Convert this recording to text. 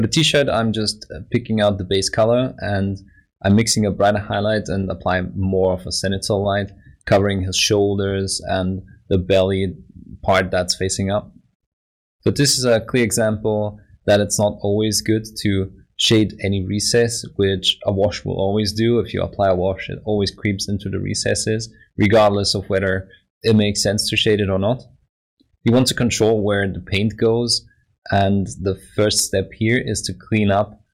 the t-shirt, I'm just uh, picking out the base color and I'm mixing a brighter highlight and apply more of a zenithal light, covering his shoulders and the belly part that's facing up. So this is a clear example that it's not always good to shade any recess, which a wash will always do. If you apply a wash, it always creeps into the recesses, regardless of whether it makes sense to shade it or not. You want to control where the paint goes and the first step here is to clean up